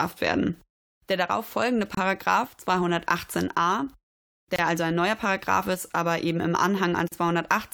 werden. Der darauf folgende Paragraph 218a, der also ein neuer Paragraph ist, aber eben im Anhang an 218,